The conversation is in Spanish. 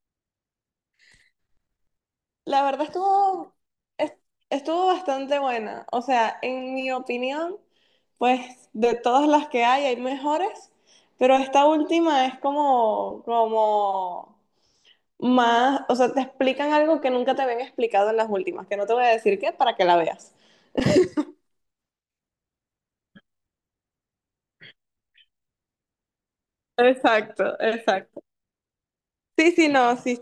La verdad estuvo, es- estuvo bastante buena. O sea, en mi opinión, pues de todas las que hay, hay mejores, pero esta última es como, como más, o sea, te explican algo que nunca te habían explicado en las últimas, que no te voy a decir qué para que la veas. Exacto, exacto. Sí, sí, no, sí, está